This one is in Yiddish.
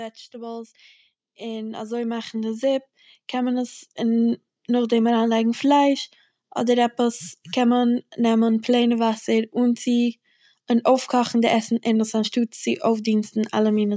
וועטשטעבולס און אזוי מאכן די זופ קען מען עס נ..נאכדעם אריינלייגן פלייש אדער עפעס קען מען נעמען פלעין וואסער אן צו, און אויפקאכן די עסן און עס אנשטאט צו אויפדינסטן אלע מינע